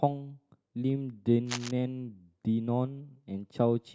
Horng Lim Denan Denon and Chow Chee